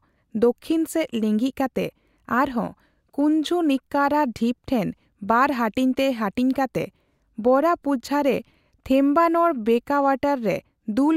ᱫᱚᱠᱠᱷᱤᱱ ᱥᱮᱪ ᱞᱤᱸᱜᱤᱱ ᱠᱟᱛᱮ ᱟᱨᱦᱚᱸ ᱠᱩᱧᱡᱩᱱᱤᱠᱠᱟᱨᱟ ᱰᱷᱤᱯ ᱴᱷᱮᱱ ᱵᱟᱨ ᱦᱟᱹᱴᱤᱧᱛᱮ ᱦᱟᱹᱴᱤᱧ ᱠᱟᱛᱮ ᱵᱚᱨᱟᱯᱩᱡᱷᱟ ᱨᱮ ᱵᱷᱮᱢᱵᱟᱱᱚᱲ ᱵᱮᱠᱳᱣᱟᱴᱟᱨ ᱨᱮ ᱫᱩᱞ